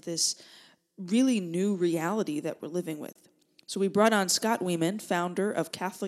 this really new reality that we're living with. So we brought on Scott Weeman, founder of Catholic